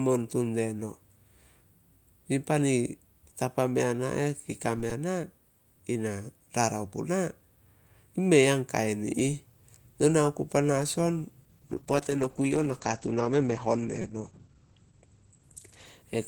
hamomon tun die no. In pan i tapa mea na eh, i na rarao puna, mei a kain i ih. No na ku panas on, poat eno kui on, nakatuun nao meh me hon neno. E